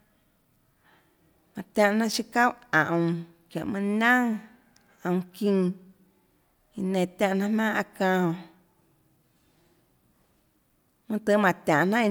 tiánhãjnanàsiâ çauà aunå çiónhå manâ naønàaunå çinãiã nenã tiánhã jnanà jmaùnà aâ çanâ jonãmønâ tøhê mánhå tiánhå jnanà iã